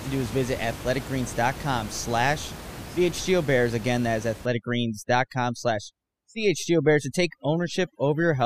to do is visit athleticgreens.com slash CHGO Bears. Again, that is athleticgreens.com slash CHGO Bears to take ownership over your